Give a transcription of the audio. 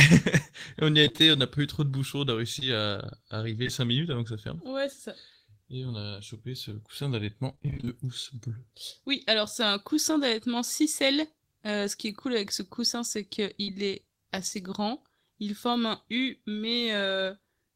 on y a été, on n'a pas eu trop de bouchons, on a réussi à arriver 5 minutes avant que ça ferme. Ouais, c'est ça. Et on a chopé ce coussin d'allaitement et une housse bleue. Oui, alors c'est un coussin d'allaitement 6 euh, ce qui est cool avec ce coussin, c'est qu'il est assez grand. Il forme un U, mais euh,